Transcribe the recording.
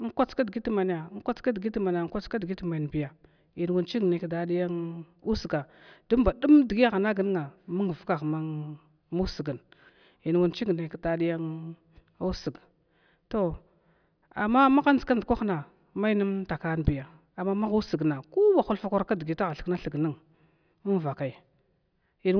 kwats kdgi ndukwa mana kwats kdgit mana kwats kdgi manabi, in wan chig nai kdadiya usgna don badum dgiyahanag nunna mung vakk musgana inwa chingai kdayan usgna ton amma mung kusna mai nam takambiya, amman musgana in